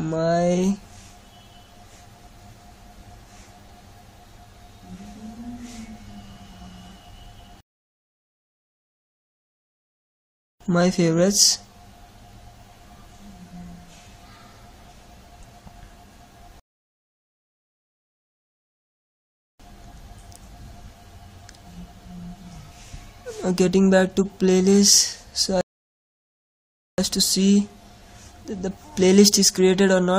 my my favorites uh, getting back to playlist so as to see the playlist is created or not